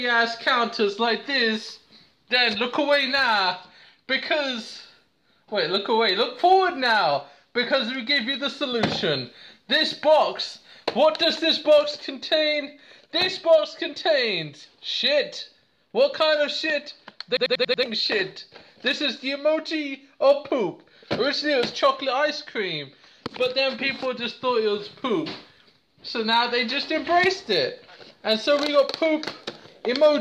ass counters like this, then look away now, because Wait, look away. Look forward now, because we give you the solution. This box. What does this box contain? This box contains shit. What kind of shit? The shit. This is the emoji of poop. Originally it was chocolate ice cream, but then people just thought it was poop. So now they just embraced it. And so we got poop